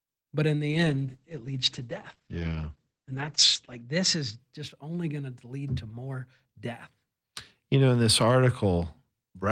but in the end, it leads to death. Yeah. And that's like, this is just only going to lead to more death. You know, in this article,